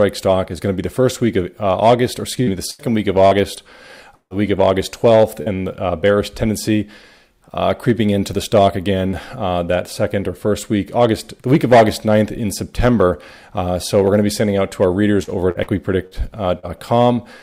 stock is going to be the first week of uh, August, or excuse me, the second week of August, week of August 12th, and bearish tendency uh, creeping into the stock again uh, that second or first week, August, the week of August 9th in September. Uh, so we're going to be sending out to our readers over at equipredict.com uh,